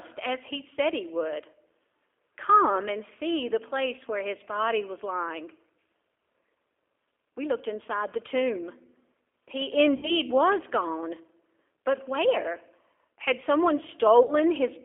as he said he would. Come and see the place where his body was lying. We looked inside the tomb. He indeed was gone, but where? Had someone stolen his